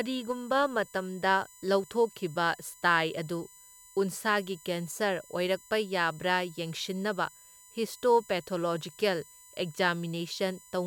ꯀꯔꯤꯒꯨꯝꯕ ꯃꯇꯝꯗ ꯂꯧꯊꯣꯛꯈꯤꯕ ꯁ꯭ꯇꯥꯏ ꯑꯗꯨ ꯎꯟꯁꯥꯒꯤ ꯀꯦꯟꯁꯔ ꯑꯣꯏꯔꯛꯄ ꯌꯥꯕ꯭ꯔꯥ ꯌꯦꯡꯁꯤꯟꯅꯕ ꯍꯤꯁꯇꯣꯄꯦꯊꯣꯂꯣꯖꯤꯀꯦꯜ ꯑꯦꯛꯖꯥꯃꯤꯅꯦꯁꯟ